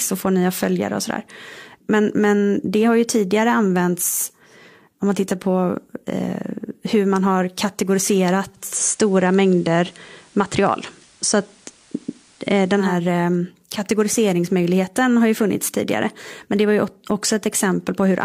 och få nya följare och sådär. Men, men det har ju tidigare använts om man tittar på eh, hur man har kategoriserat stora mängder material. Så att eh, den här eh, kategoriseringsmöjligheten har ju funnits tidigare. Men det var ju också ett exempel på hur